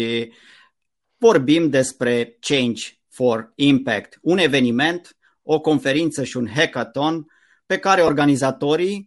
vorbim despre Change for Impact, un eveniment, o conferință și un hackathon pe care organizatorii,